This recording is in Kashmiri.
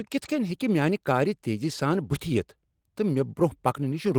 کِتھ کٔنۍ ہیکہِ میانہِ كارِ تیزی سان بُتھہِ یِتھ تہٕ مےٚ برٛۄنٛہہ پکنہٕ نِشہِ